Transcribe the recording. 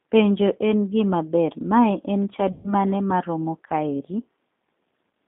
Penjo en gima ber, mae en chadi mane maromo kaeri?